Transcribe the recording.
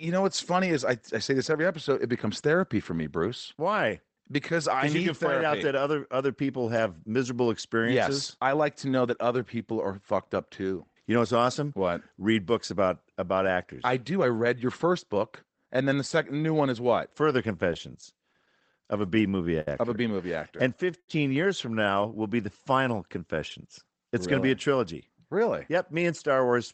you know what's funny is I, I say this every episode, it becomes therapy for me, Bruce. Why? Because I you can therapy. find out that other other people have miserable experiences. Yes, I like to know that other people are fucked up too. You know what's awesome? What? Read books about about actors. I do. I read your first book, and then the second new one is what? Further Confessions of a B movie actor. Of a B movie actor. And 15 years from now will be the final Confessions. It's really? going to be a trilogy. Really? Yep. Me and Star Wars,